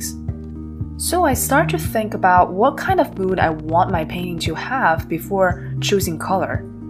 So I start to think about what kind of mood I want my painting to have before choosing color.